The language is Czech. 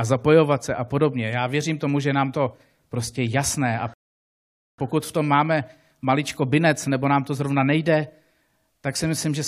zapojovat se a podobně. Já věřím tomu, že nám to prostě jasné a pokud v tom máme maličko binec nebo nám to zrovna nejde, tak si myslím, že